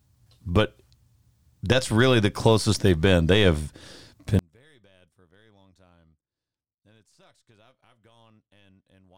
but that's really the closest they've been. They have been very bad for a very long time, and it sucks because I've I've gone and and